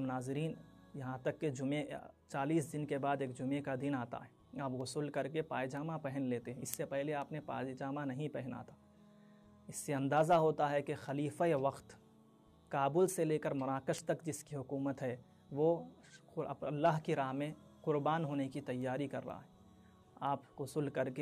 नाजरीन यहाँ तक के जुमे 40 दिन के बाद एक जुमे का दिन आता है आप गसल करके पायजामा पहन लेते हैं इससे पहले आपने पायजामा नहीं पहना था इससे अंदाज़ा होता है कि खलीफ़ वक्त काबुल से लेकर मराकश तक जिसकी हुकूमत है वो अल्लाह की राह में क़ुरबान होने की तैयारी कर रहा है आप गसल करके